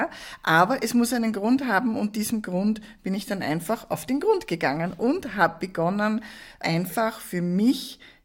aber es muss einen Grund haben und diesem Grund bin ich dann einfach auf den Grund gegangen und habe begonnen, einfach für mich